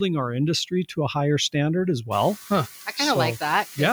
our industry to a higher standard as well. Huh. I kind of so, like that because yeah.